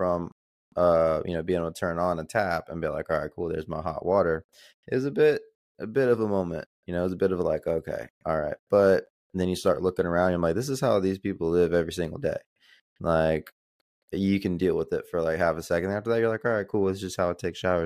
from uh you know being able to turn on a tap and be like all right cool there's my hot water is a bit a bit of a moment you know it's a bit of a like okay all right but then you start looking around and I'm like this is how these people live every single day like you can deal with it for like half a second. After that, you're like, all right, cool. It's just how I take showers